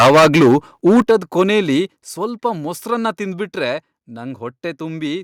ಯಾವಾಗ್ಲೂ ಊಟದ್ ಕೊನೆಲಿ ಸ್ವಲ್ಪ ಮೊಸ್ರನ್ನ ತಿಂದ್ಬಿಟ್ರೆ ನಂಗ್ ಹೊಟ್ಟೆ ತುಂಬಿ